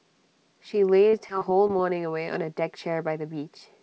she lazed her whole morning away on A deck chair by the beach